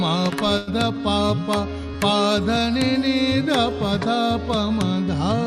म प द पा प प ध नि नि द प ध प म ध